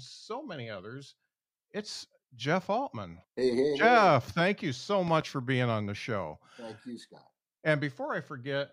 so many others. It's Jeff Altman. Hey, hey, Jeff, hey. thank you so much for being on the show. Thank you, Scott. And before I forget,